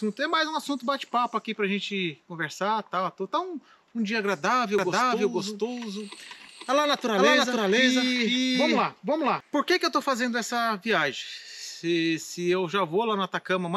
assunto, é mais um assunto bate-papo aqui pra gente conversar, tal, tá, tá um, um dia agradável, gostoso. É a lá natureza e vamos lá. Por que que eu tô fazendo essa viagem? Se, se eu já vou lá no Atacama